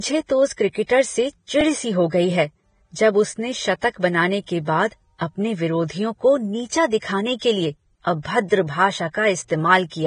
मुझे तो उस क्रिकेटर से चिढ़ सी हो गई है जब उसने शतक बनाने के बाद अपने विरोधियों को नीचा दिखाने के लिए अभद्र भाषा का इस्तेमाल किया।